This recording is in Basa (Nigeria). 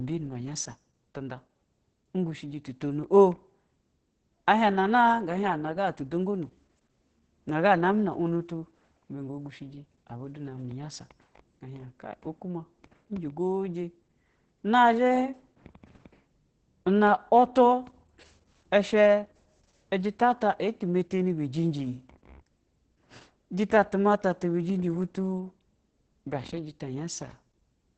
mbiyɛni ma nusa tu nda ɨm gushijɛ tu tonoo ah ɛih hana nga hian en nasa tu dogonu. Nn ga hani nu u na tu uh gushi ji, aba du nam na uyasa kai ahian oko ma, ɛnjɛ sojɛ, na zhɛ una a tu ɛshɛ, jiya eta ertu matɛ ni bu jinji jɛta tu mate tɛ jinji bu tu ibɛ shɛ jita uyasa.